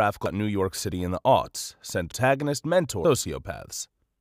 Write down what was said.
about New York City in the aughts, centering protagonist mentored sociopaths.